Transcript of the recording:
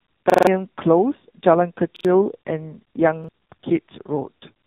Dunearn close Jalan Kechil and Yan Kit Road